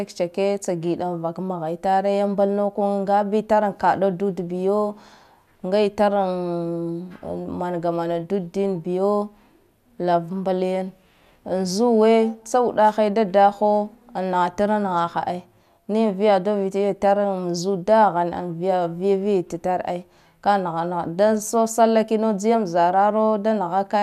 check-checke tsa giɗa vak mha itare ya mbl na ka ngitare kaɗa dud biyo nga itar manga mana dud din biyo lava mbl yane an zuwe, tsawuɗahe da daho anahatra naha ai niya viya doitare zu dahan ai, viya viviya tsitar ai ka naha naha da sosallah kina giyam zararo da naha